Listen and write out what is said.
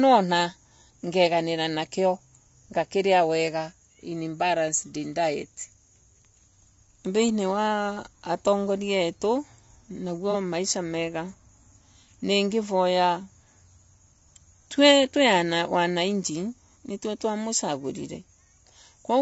nona ngeganira nakio ngakiria wega in balanced diet, thiini wa atongoria etu nao maisha mega, ningevoya twi wananchi nitue twamusagurire,